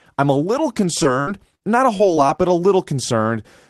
I'm a little concerned, not a whole lot, but a little concerned.